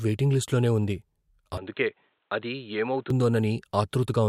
waiting లిస్ట్లోనే ఉంది అందుకే అది ఏమవుతుందోనని ఆత్రుతగా